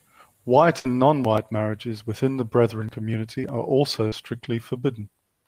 White and non-white marriages within the brethren community are also strictly forbidden.